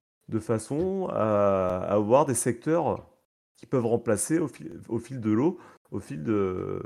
de façon à avoir des secteurs qui peuvent remplacer au fil, de l'eau, au fil de,